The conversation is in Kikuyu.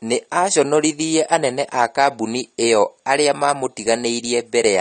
Nĩ aconorithirie anene a kambuni ĩyo arĩa mamũtiganĩrie mbere